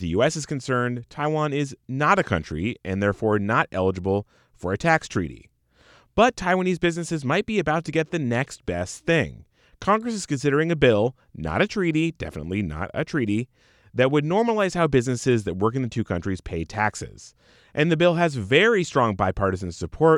the US is concerned, Taiwan is not a country and therefore not eligible for a tax treaty. But Taiwanese businesses might be about to get the next best thing. Congress is considering a bill, not a treaty, definitely not a treaty, that would normalize how businesses that work in the two countries pay taxes. And the bill has very strong bipartisan support